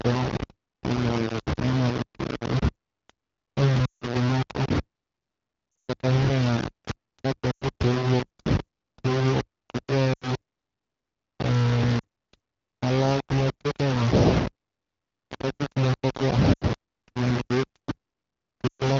manyonge monyalo tiyogo e nyiewo kodhi moko, kata nyiewo yath. Ka bedni tuo wuoke, towuok togoye e alot mopidhogo, kata gik moko go mondo kik tuono